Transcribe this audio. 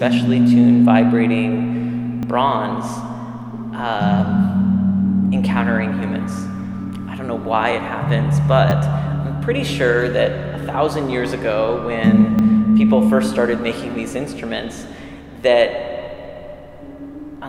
specially tuned, vibrating bronze uh, encountering humans. I don't know why it happens, but I'm pretty sure that a thousand years ago, when people first started making these instruments, that